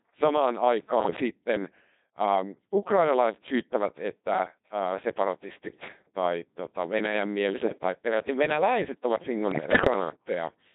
samaan aikaan sitten ähm, – ukrainalaiset syyttävät, että separatistit tai tota, venäjän mieliset tai peräti venäläiset ovat singonneet granaatteja